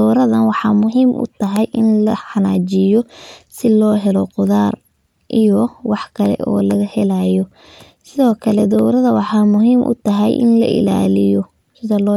doorada waxay muhiim utahay ini laxananeyo si loo helo qudaar iyo wax kale oo laga helayo, sidokale doorada waxay muhiim utahay ini la ilaliyo sida loo